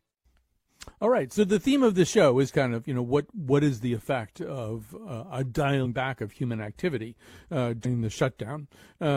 All right. So the theme of the show is kind of, you know, what what is the effect of uh, a dialing back of human activity uh, during the shutdown?